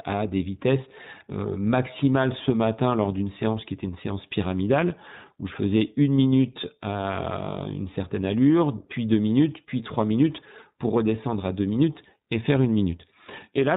à des vitesses maximales ce matin lors d'une séance qui était une séance pyramidale où je faisais une minute à une certaine allure, puis deux minutes, puis trois minutes pour redescendre à deux minutes et faire une minute. Et là,